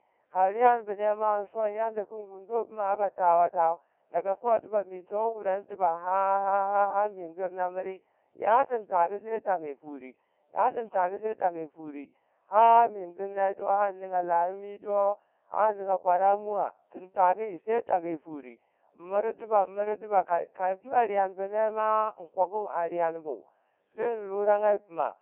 ka riyanbu ne ma, in son yamda ku in wunduwe fina ba a ba tawe tau. Daga po tiba mi to wure me tiba ha- ha- ha mi in girna miri. Yatin tagu sai tangi yi furi yatin tagu sai tangi yi fauri. har mi ingina ito har in ninga lami ito. ar in ninga kwaramuwa. Tin tagu sai tangi yi furi in miri tiba in miri tiba ka- ka- kafina riyan bune ma in kogu a riyanbu. Sai in luranga i pima.